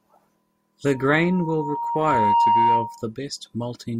The grain will require to be of the best Malting